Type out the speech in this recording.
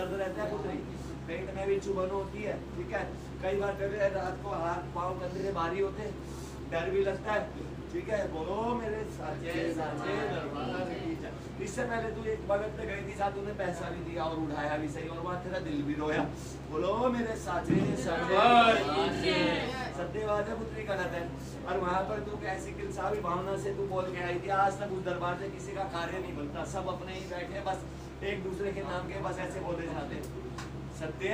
दर्द रहता है पुत्री पेट में भी चुभन होती है ठीक है कई बार तेरे रात को हाथ पाँव कंधे भारी होते हैं डर भी लगता है ठीक है बोलो मेरे साचे साचे इससे पहले तू एक भगत पे गई थी साथ पैसा भी दिया और उठाया भी सही और वहां तेरा दिल भी रोया बोलो मेरे साथे सरवर सत्यवाद है पुत्री गलत है और वहाँ पर तू कैसी किलसावी भावना से तू बोल के आई थी आज तक उस दरबार से किसी का कार्य नहीं बनता सब अपने ही बैठे बस एक दूसरे के नाम के बस ऐसे बोले जाते सत्य